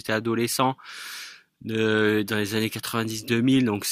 j'étais adolescent, de dans les années quatre-vingt-dix deux mille. donc c'est,